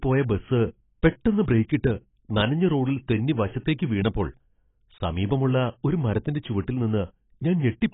പോയ ബസ് പെട്ടെന്ന് ബ്രേക്കിട്ട് നനഞ്ഞ റോഡിൽ തെന്നി വശത്തേക്ക് വീണപ്പോൾ സമീപമുള്ള ഒരു മരത്തിന്റെ ചുവട്ടിൽ നിന്ന ഞാൻ ഞെട്ടിപ്പോയി